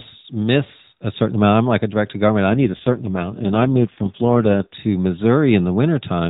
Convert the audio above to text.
almost miss a certain amount. I'm like a direct to garment. I need a certain amount. And I moved from Florida to Missouri in the wintertime.